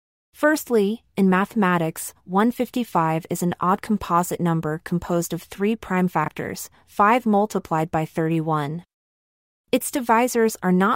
Firstly, in mathematics, 155 is an odd composite number composed of three prime factors, 5 multiplied by 31. Its divisors are not